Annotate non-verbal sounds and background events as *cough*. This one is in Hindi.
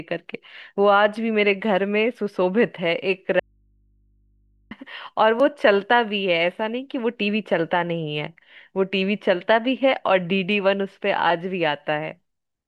करके वो आज भी मेरे घर में सुशोभित है एक *laughs* और वो चलता भी है ऐसा नहीं कि वो टीवी चलता नहीं है वो टीवी चलता भी है और डीडी वन उस पे आज भी आता है